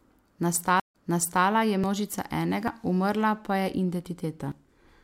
Nastala je množica enega, umrla pa je identiteta.